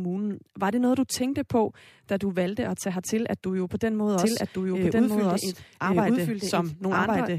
kommunen. Var det noget, du tænkte på, da du valgte at tage hertil, at du jo på den måde også øh, udfyldte et arbejde, som nogle andre